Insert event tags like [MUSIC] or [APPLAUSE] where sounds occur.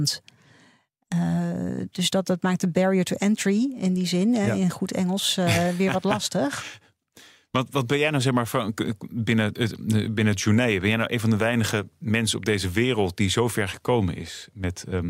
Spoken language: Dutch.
Eh, dus dat, dat maakt de barrier to entry in die zin, eh, in goed Engels, eh, weer wat [LAUGHS] lastig. Wat, wat ben jij nou, zeg maar, van, binnen het, binnen het journée, ben jij nou een van de weinige mensen op deze wereld die zo ver gekomen is met, ehm,